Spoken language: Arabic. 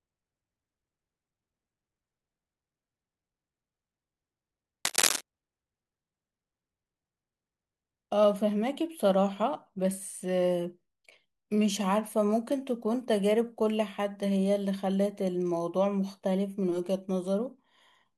اه فهماكي بصراحة بس آه، مش عارفة ممكن تكون تجارب كل حد هي اللي خلت الموضوع مختلف من وجهة نظره